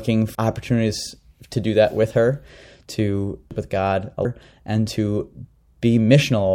looking opportunities to do that with her to with god her and to be missional